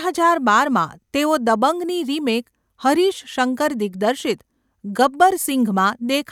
હજાર બારમાં, તેઓ 'દબંગ'ની રિમેક હરીશ શંકર દિગ્દર્શિત 'ગબ્બર સિંઘ'માં